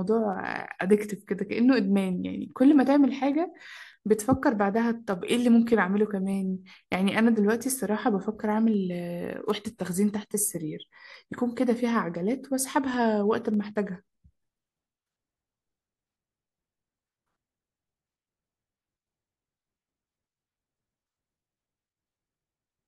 الموضوع ادكتف كده كأنه ادمان يعني كل ما تعمل حاجه بتفكر بعدها طب ايه اللي ممكن اعمله كمان يعني انا دلوقتي الصراحة بفكر اعمل آه، وحدة تخزين تحت السرير يكون كده فيها عجلات واسحبها وقت ما احتاجها